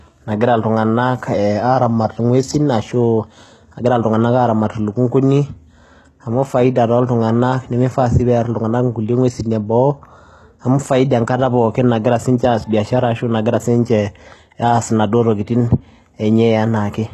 nagira iltung'anak aramat ing'uesin ashu nagira iltung'anak aramat ilukunkuni, amu faida toltung'anak nimifaa si pear iltung'anak nkulie ng'uesin eboo, amu faida enkata pookin nagira sinche aas biashara ashu nagira sinche aas inaduo tokiting enye enaake.